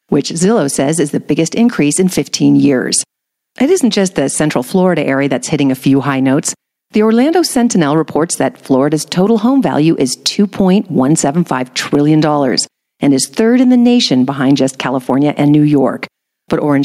which Zillow says is the biggest increase in 15 years. It isn't just the Central Florida area that's hitting a few high notes. The Orlando Sentinel reports that Florida's total home value is $2.175 trillion and is third in the nation behind just California and New York. But Orange